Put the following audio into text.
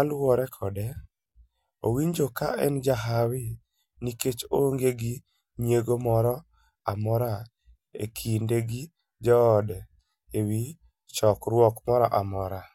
kaluore kode, owinjo kaenjahawi, nikech oonge gi nyiego moro amora ekinde gi joode ewi chokruok moroamora